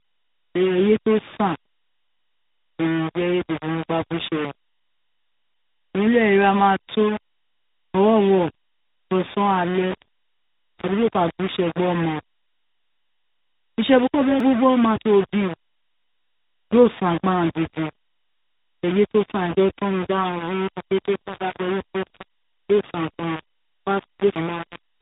teri ẹyé to o sàn owun irẹyé dede winọrọn gba gwó iṣẹ róc owun ré leghe ira ma to ọwọwọ ọsọn alẹ áà gin di uwo ka gwo isẹ gbẹ ọma isẹ ti boko wo fẹ gwó gbẹ ọma ti uwo bi dóò sàn gbe aghan dede ẹyé ti o sàn di ọtọn mi di aghan wi udo ti o sàn di aghan wi ẹyé ti o sàn dóò sàn gbe aghan dede dóò san gbẹ aghan ni ọwọnọ sàn gbe